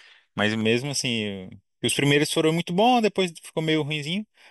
mas mesmo assim, os primeiros foram muito bons, depois ficou meio ruinzinho,